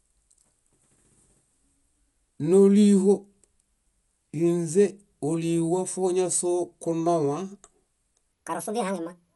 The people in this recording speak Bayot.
. Nóliho, ínźe óliwa fóñaso kunõwa, karosu źihaŋemaŋ.